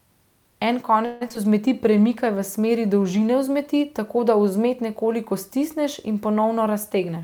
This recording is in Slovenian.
En konec vzmeti premikaj v smeri dolžine vzmeti, tako da vzmet nekoliko stisneš in ponovno raztegneš.